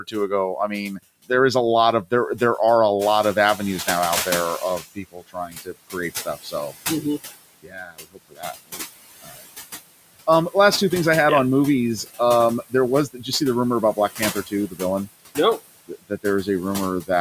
or two ago. I mean, there is a lot of there there are a lot of avenues now out there of people trying to create stuff. So, mm-hmm. yeah, we hope for that. Oof. All right. Um, last two things I had yeah. on movies. Um, there was did you see the rumor about Black Panther two, the villain? No. Th- that there is a rumor